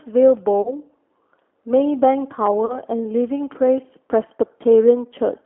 Bow Maybank Tower and Living Praise Presbyterian Church